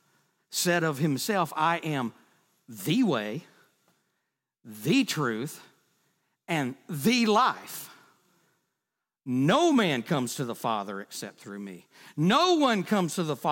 said of himself, I am the way, the truth, and the life. No man comes to the Father except through me. No one comes to the